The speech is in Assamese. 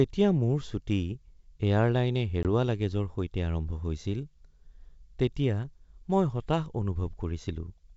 যেতিয়া মোৰ ছুটী এয়াৰলাইনে হেৰুৱা লাগেজৰ সৈতে আৰম্ভ হৈছিল, তেতিয়া মই হতাশ অনুভৱ কৰিছিলো।